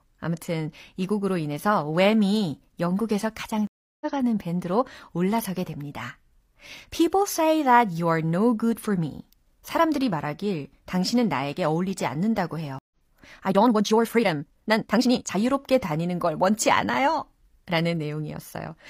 아무튼 이 곡으로 인해서 웸이 영국에서 가장 나가는 밴드로 올라서게 됩니다. People say that you are no good for me. 사람들이 말하길 당신은 나에게 어울리지 않는다고 해요. I don't want your freedom. 난 당신이 자유롭게 다니는 걸 원치 않아요. 라는 내용이었어요.